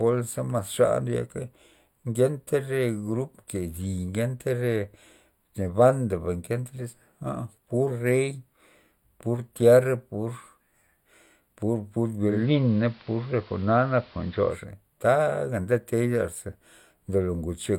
pola xa mas xa ndoyaka ngenta re grup ke di ngenta re- re bandaba chele pur rey pur tyara pur- pur biolina pur re jwa'na nak jwa'n nchoa par xa taga tyaza ndolo ngoche